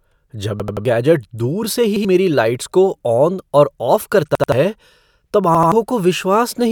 जब यह गैजेट दूर से ही मेरी लाइट्स को ऑन और ऑफ़ करता है तब आँखों को विश्वास नहीं